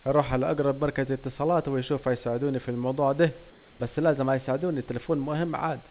هروح على اجرب مركز اتصالات واشوف هيساعدوني في الموضوع ده، بس لازم يساعدوني التليفون مهم عاد